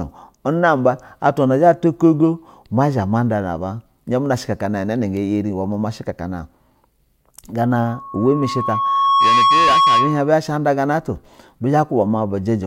una ba atwa na zha ata uko go unaba na ba muna shika kani an una ga yarɛ ma shɛ kana, kanɛ an ana uwa mɛ shɛ ta ashɛ abu hin buzha shɛ ida ga na ato asha bujɛjɛ kwi abu zha